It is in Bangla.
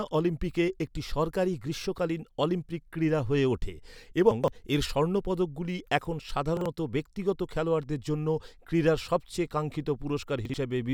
অলিম্পিকে একটি সরকারী গ্রীষ্মকালীন অলিম্পিক ক্রীড়া হয়ে ওঠে এবং এর স্বর্ণ পদকগুলি এখন সাধারণত ব্যক্তিগত খেলোয়াড়দের জন্য ক্রীড়ার সবচেয়ে কাঙ্ক্ষিত পুরষ্কার হিসাবে